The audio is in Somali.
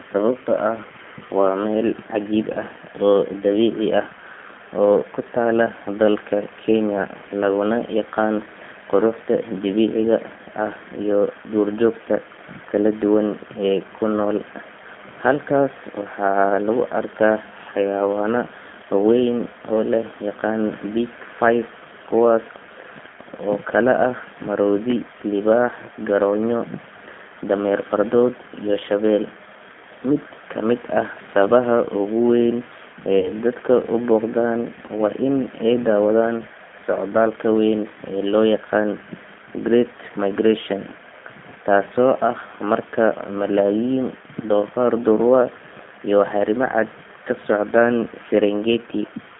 sawabto ah waa meel cajib ah dabici ah oo kutala dalka kenya laguna yaqan dabiciga ah iyo dur jogta kala duwan ee kunol halkas waxaa lagu arkaa xayawana weyn oo lo yaqano big five kuwas oo kala ah marodhi liwax garonyo dameer fardod iyo shawel, miid kamiid ah sawabaha ogu weyn ee dadka uboqdan waa in ee dawadhan socdalka weyn ee lo yaqano great migration taso ah marka malayin dofar iyo xarima caad kasocdan nketi